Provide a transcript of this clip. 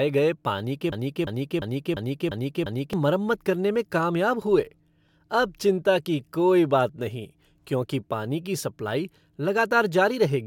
गए पानी के मरम्मत करने में कामयाब हुए, अब चिंता की कोई बात नहीं क्योंकि पानी की सप्लाई लगातार जारी रहेगी।